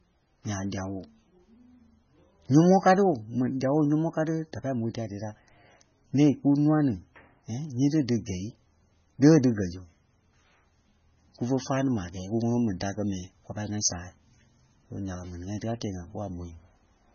ǹya lia-wóo. Nyɔmɔɔ káa tí ooo mɛni lia-woo nyɔmɔɔ kaa ti da pâi m̀ôi dia díyɛɛ dia da nɛ kú nûa ni nyiti dí gɛ̂i le ɓé dí gɛ̀ zu. Kúfe fáa tí ma a gɛɛ ku ŋɔnɔ mɛni da kɛ́ mɛi kwa pâi ŋaŋ sáa. Berei ɓé ya ɓé mɛni ŋai tí a tɛɛ-ŋa kwa m̀ôi.